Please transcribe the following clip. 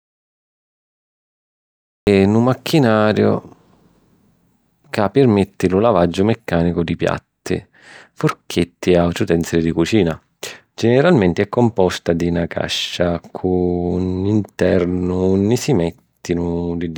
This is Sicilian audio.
è un machinariu ca pirmetti lu lavaggiu meccànicu di piatti, furchetti e àutri utènsili di cucina. Generalmenti è cumposta di na cascia, cu 'n internu unni si mèttinu li